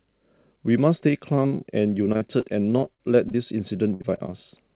we must stay calm and united and not let this incident divide us